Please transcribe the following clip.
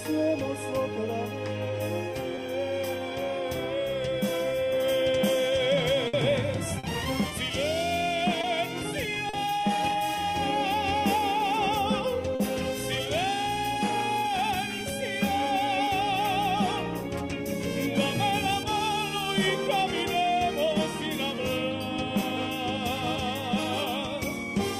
otra vez.